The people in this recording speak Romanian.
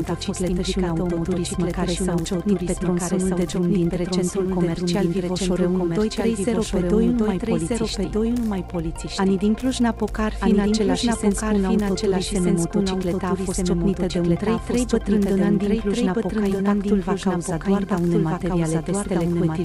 a fost implicată o motocicletă și un autoturism care s-au ciocnit pe tronsonul de drum dintre centrul comercial Vivoș ore 1230 pe 21 mai polițiștii ani din Cluj-Napoca ar fi în același sens cu un autoturism motocicleta a fost ciocnită de un 3-3 bătrân în an din Cluj-Napoca. Impactul va cauza doar daune